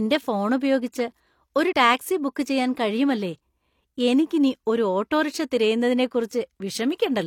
എന്‍റെ ഫോൺ ഉപയോഗിച്ച് ഒരു ടാക്സി ബുക്ക് ചെയ്യാൻ കഴിയുമല്ലേ! എനിക്കിനി ഒരു ഓട്ടോറിക്ഷ തിരയുന്നതിനെക്കുറിച്ച് വിഷമിക്കണ്ടല്ലോ.